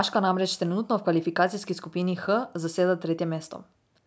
namreč trenutno v kvalifikacijski skupini H zaseda tretje mesto.